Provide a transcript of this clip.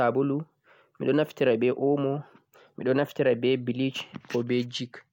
miɗo naftira be sabulu, omo, blech be jig